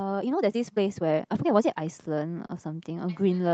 uh you know there's this place where I forget was it Iceland or something or Greenland